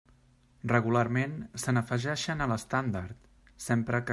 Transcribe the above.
Regularment se n'afegeixen a l'estàndard, sempre